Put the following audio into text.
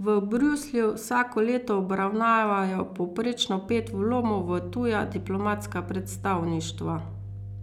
V Bruslju vsako leto obravnavajo povprečno pet vlomov v tuja diplomatska predstavništva.